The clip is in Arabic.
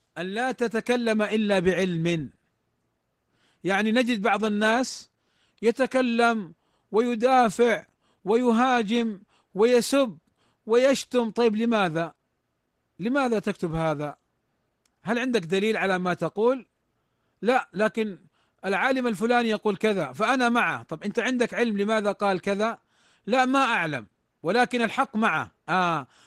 ان لا تتكلم الا بعلم يعني نجد بعض الناس يتكلم ويدافع ويهاجم ويسب ويشتم طيب لماذا؟ لماذا تكتب هذا؟ هل عندك دليل على ما تقول؟ لا لكن العالم الفلاني يقول كذا فأنا معه طب أنت عندك علم لماذا قال كذا؟ لا ما أعلم ولكن الحق معه آه